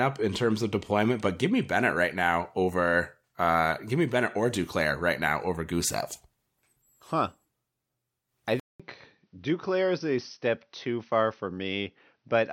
in terms of deployment. But give me Bennett right now over, uh, give me Bennett or Duclair right now over Gusev. Huh. I think Duclair is a step too far for me, but